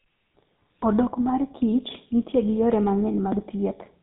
Odok mar kich nitie gi yore mang'eny mag thieth.